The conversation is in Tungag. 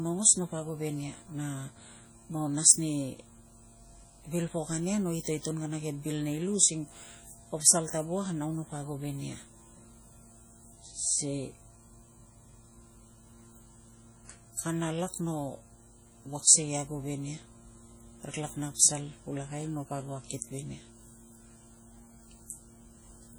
aungos nopa ago ve nia na no nas ni vil pok ania, no itoiton kana ke bil nei lu using ko pasal ta wuak a nau napo ago ve nia. Sikei kana lak no wuak si ago ve nia parik lak na pasal pulakai napo ago akit ve nia.